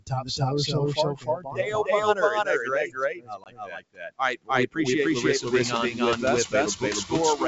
And the top seller so far, Dale Bonner. Dale Bonner. Isn't that's, that great? That's great. I like that. All right. We appreciate Larissa being on with us. Baylor Bookstore right